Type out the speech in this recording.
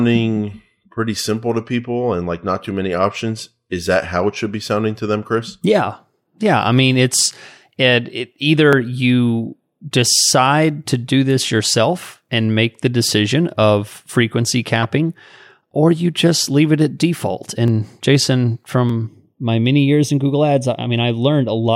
sounding pretty simple to people and like not too many options, is that how it should be sounding to them, Chris? Yeah, yeah. I mean, it's it, it either you decide to do this yourself and make the decision of frequency capping, or you just leave it at default. And Jason, from my many years in Google Ads, I mean, I learned a lot